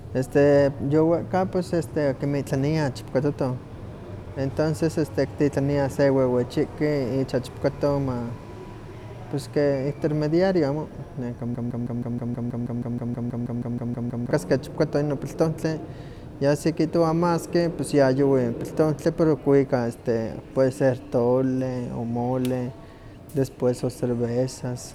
Este yokehka este kinmihtlania ichpokatzotzon, entonces este kititlaniah se wewechihki icha ichpokatoh ma pues ke ihtermediario amo, neka ma kimakaskeh ichpokatoh inon piltontli, ya si kihtowa maski, pues ya yuwi piltontli, pero kwika este puede ser tole o mole, después o cervezas,